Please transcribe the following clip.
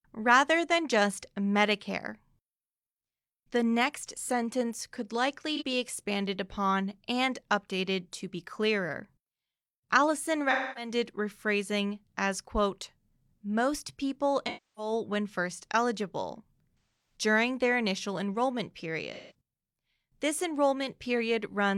rather than just Medicare. The next sentence could likely be expanded upon and updated to be clearer. Allison recommended rephrasing as quote, most people enroll when first eligible, during their initial enrollment period. This enrollment period runs